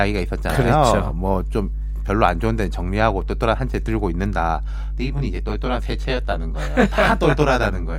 이야기가 있었잖아요. 그렇죠. 뭐좀 별로 안 좋은데 정리하고 똘똘한 한 채 들고 있는다. 근데 이분이 이제 똘똘한 새 채였다는 거예요. 다 똘똘하다는